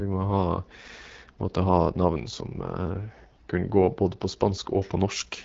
vi må ha måtte ha et navn som kunne gå både på spansk og på norsk.